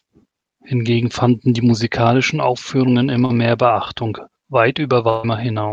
Hingegen fanden die musikalischen Aufführungen immer mehr Beachtung, weit über Weimar hinaus.